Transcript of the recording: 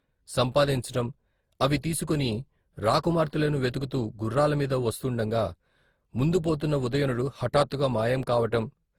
సంపాదించటం అవి తీసుకుని రాకుమార్తెలను వెతుకుతూ గుఱ్ఱాలమీద వస్తుండగా ముందు పోతున్న ఉదయనుడు హఠాత్తుగా మాయం కావటం